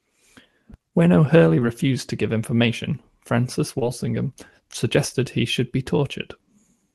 When O'Hurley refused to give information, Francis Walsingham suggested he should be tortured.